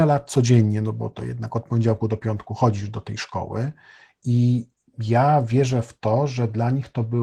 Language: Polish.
lat codziennie, no bo to jednak od poniedziałku do piątku chodzisz do tej szkoły i ja wierzę w to, że dla nich to